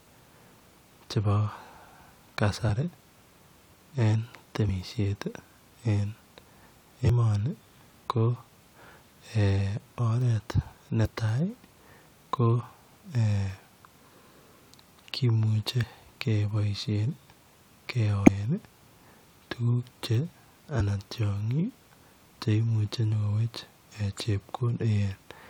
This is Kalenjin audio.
chebo kasari ii eng temisiet ii eng emani ii ko eeh oret netai ii ko eeh kimuchei kebaishen Leone en ii tuguuk che anan tiangiik cheimuuchi inyokoweech chepkondok eeh